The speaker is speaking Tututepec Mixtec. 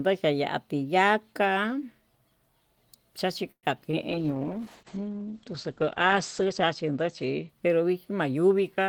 kaya'a tiyaká chachi kaken ño'o uun xukuxu axuu kachindo xhin, pero viki mayuviká